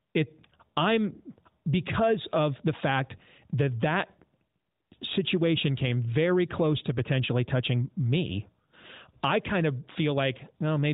it, I'm because of the fact that that situation came very close to potentially touching me. I kind of feel like, well, maybe